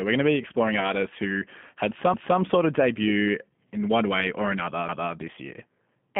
we're going to be exploring artists who had some sort of debut in one way or another this year.